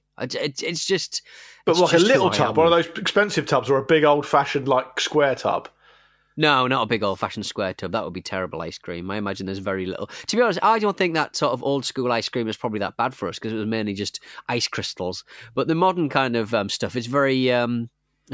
It's, just. But it's like just a little tub, one of those expensive tubs, or a big old fashioned like square tub. No, not a big old fashioned square tub. That would be terrible ice cream. I imagine there's very little. To be honest, I don't think that sort of old school ice cream is probably that bad for us because it was mainly just ice crystals. But the modern kind of um, stuff is very. Um,